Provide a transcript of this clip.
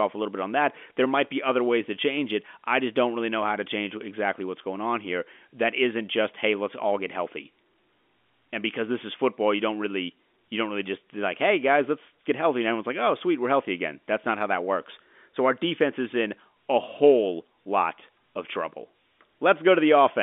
off a little bit on that." There might be other ways to change it. I just don't really know how to change exactly what's going on here. That isn't just, "Hey, let's all get healthy." And because this is football, you don't really you don't really just like, "Hey guys, let's get healthy." And everyone's like, "Oh, sweet, we're healthy again." That's not how that works. So our defense is in a whole lot of trouble. Let's go to the